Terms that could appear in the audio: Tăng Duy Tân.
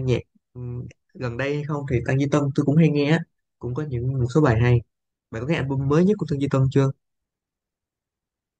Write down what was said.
nhạc ừm, gần đây hay không thì Tăng Duy Tân tôi cũng hay nghe á cũng có những một số bài hay bà có nghe album mới nhất của Tăng Duy Tân chưa